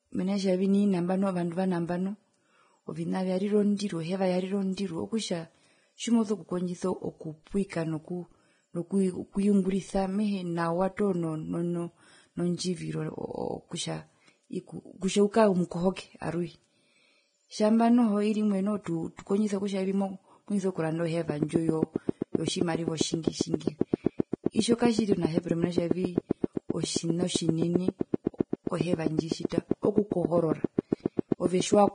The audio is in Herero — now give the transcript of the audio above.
mena rokutja nai ovandu vanambano ovina vyarira ondiru oheva yarira ondiru okutja otjimoso kukondjisa okupwika noku nokuiungurisa toho nawa no no ndjiviro kutja ukare omukohoke aruhe, tjaamba noho tukondjisa kutja moso kuranda oheva indjo yotjimariva otjingi tjingi itjo katjitjiri ounahepero mena kutja vii otjina otjinene oheva ndjitjita okukohorora ove